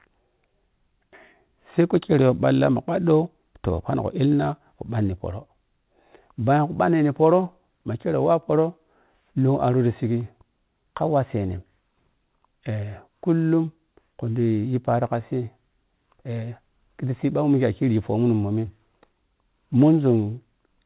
saiko kere yo ɓhalla ma ɓhaɗɗo toh phanang ka illina kun phanni pooro bayan ku ɓhaneni ppooro makere wa pooro luna roti sigh ka washeni eh kullum kunɗi yi paaro ka sii eh kizii siiɓa woa kirigi fomun mommin munzun